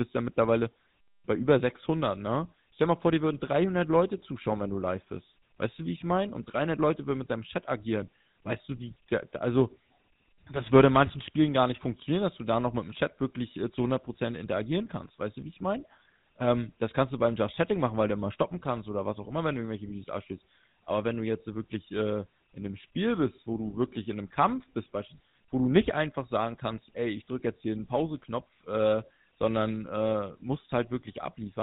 bist ja mittlerweile bei über 600, ne? Stell mal vor, die würden 300 Leute zuschauen, wenn du live bist. Weißt du, wie ich meine? Und 300 Leute würden mit deinem Chat agieren. Weißt du, wie, also, das würde in manchen Spielen gar nicht funktionieren, dass du da noch mit dem Chat wirklich äh, zu 100% interagieren kannst. Weißt du, wie ich meine? Ähm, das kannst du beim Just Chatting machen, weil du immer stoppen kannst oder was auch immer, wenn du irgendwelche Videos abspielst. Aber wenn du jetzt wirklich äh, in einem Spiel bist, wo du wirklich in einem Kampf bist, beispielsweise, wo du nicht einfach sagen kannst, ey, ich drücke jetzt hier einen Pauseknopf, äh, sondern äh, musst halt wirklich abliefern.